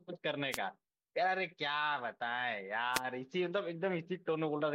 कुछ करने का कह रहा, अरे क्या बताएं यार इसी मतलब एकदम इसी टोन में बोल रहा था